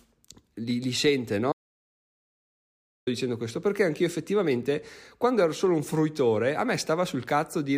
li, li sente, no? dicendo questo? Perché anch'io effettivamente, quando ero solo un fruitore, a me stava sul cazzo